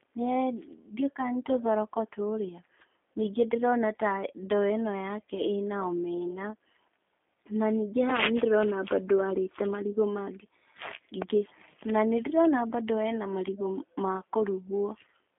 nĩ are.. ndiũĩ kana nĩ tũthoroko tũrĩa, ningĩ ndĩrona ta ndoo ĩno yake ĩna omena, na ningĩ haha nĩ ndĩrona bado arĩte marigo mangĩ, ningĩ nĩ ndĩrona bado hena marigo makũruguo,